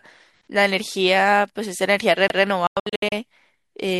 la energía, pues es energía renovable, eh,